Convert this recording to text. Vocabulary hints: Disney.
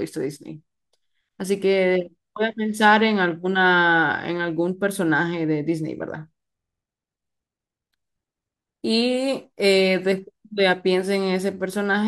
visto Disney. Así que voy a pensar en alguna, en algún personaje de Disney, ¿verdad? Y eh, después que ya piense en ese personaje,